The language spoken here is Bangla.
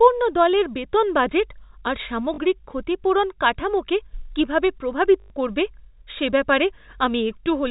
দলের বেতন বাজেট আর সামগ্রিক ক্ষতিপূরণ কাঠামোটাকে কিভাবে প্রভাবিত করবে, সে ব্যাপারে আমি একটু